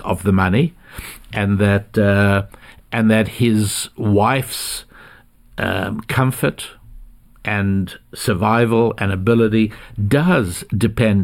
of the money, and that uh, and that his wife's um, comfort and survival and ability does depend